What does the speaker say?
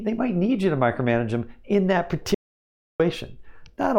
they might need you to micromanage them in that particular situation not